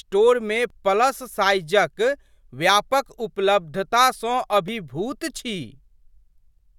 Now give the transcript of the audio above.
स्टोरमे प्लस साइजक व्यापक उपलब्धतासँ अभिभूत छी।